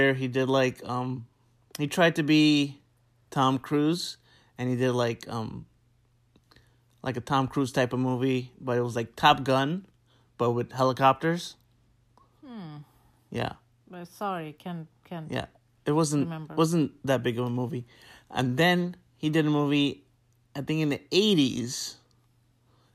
he did like um he tried to be Tom Cruise and he did like um like a Tom Cruise type of movie, but it was like Top Gun, but with helicopters. Hmm. Yeah. But uh, sorry, can can. Yeah, it wasn't remember. wasn't that big of a movie, and then he did a movie, I think in the eighties.